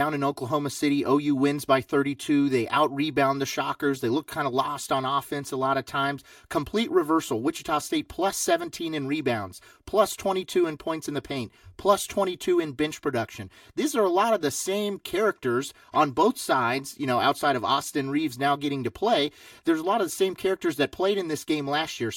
Down in Oklahoma City, OU wins by 32. They out rebound the Shockers. They look kind of lost on offense a lot of times. Complete reversal. Wichita State plus 17 in rebounds, plus 22 in points in the paint, plus 22 in bench production. These are a lot of the same characters on both sides, you know, outside of Austin Reaves now getting to play. There's a lot of the same characters that played in this game last year.